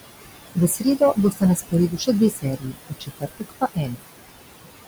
V sredo bosta na sporedu še dve seriji, v četrtek pa ena.